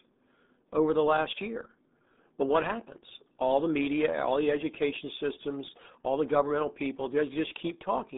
over the last year. But what happens? All the media, all the education systems, all the governmental people just keep talking